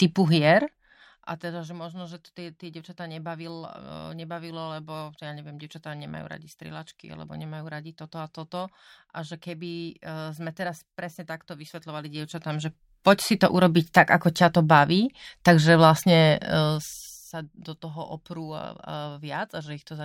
typu hier, a teda, že možno, že to tie, tie devčatá nebavil, eh, nebavilo, lebo ja neviem, devčatá nemajú radi strilačky, alebo nemajú radi toto a toto. A že keby sme teraz presne takto vysvetlovali dievčatám, že poď si to urobiť tak, ako ťa to baví, takže vlastne e, sa do toho oprú e, e, viac a že ich to